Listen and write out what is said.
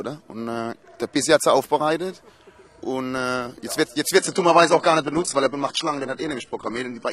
oder? Und äh, der Bissi hat sie aufbereitet. Und äh, jetzt, wird, jetzt wird sie dummerweise auch gar nicht benutzt, weil er macht Schlangen, den hat er nämlich programmiert. Und bei